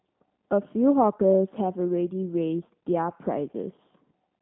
a few hawkers have already raised their prices